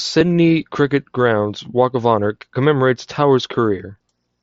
Sydney Cricket Ground's Walk of Honour commemorates Towers' career.